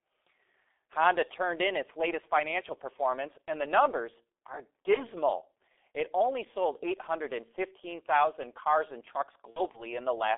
Honda turned in its latest financial performance, and the numbers are dismal. It only sold 815,000 cars and trucks globally in the last